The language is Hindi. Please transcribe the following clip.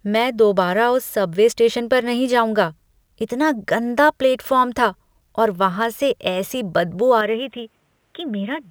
मैं दोबारा उस सबवे स्टेशन पर नहीं जाऊँगा। इतना गन्दा प्लेटफ़ॉर्म था और वहाँ से ऐसी बदबू आ रही थी कि मेरा